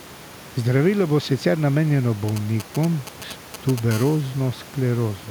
Zdravilo bo sicer namenjeno bolnikom s tuberozno sklerozo.